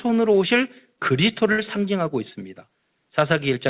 후손으로 오실 그리스도를 상징하고 있습니다. 사사기 1장